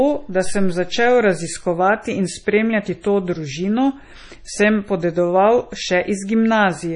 To, da sem začel raziskovati in spremljati to družino, sem podedoval še iz gimnazije.